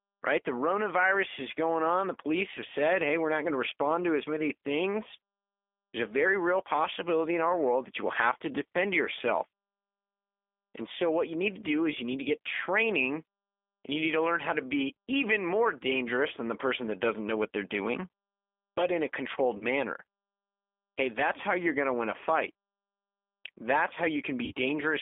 Right? The coronavirus is going on. The police have said, hey, we're not going to respond to as many things. There's a very real possibility in our world that you will have to defend yourself. And so, what you need to do is you need to get training and you need to learn how to be even more dangerous than the person that doesn't know what they're doing, but in a controlled manner. Hey, that's how you're going to win a fight. That's how you can be dangerous